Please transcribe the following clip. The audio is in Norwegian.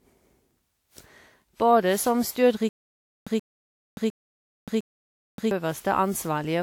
Både som styrtrik øverste ansvarlige